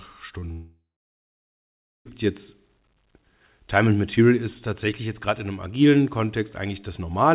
Stunden gibt jetzt Time and Material ist tatsächlich jetzt gerade in einem agilen Kontext eigentlich das Normale.